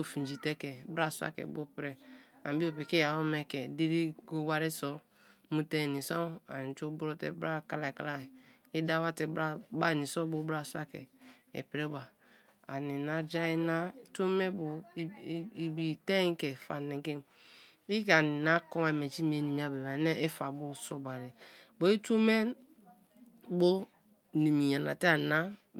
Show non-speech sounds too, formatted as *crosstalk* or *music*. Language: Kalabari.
finji te ke brasua ke ibu pri ani bio piki i-awome ke diri go wari so mate iniso anju bro te bra kalai kalai, ye dawo te *hesitation* ba ini so bo brasua ke i priba, ani na ja ma, tuo bu ibitein ka fa nengim, i ke ani kon ba menji nimi-a bebe ani i fa bu so ba re but i tuo me bo nimi nyana te ani na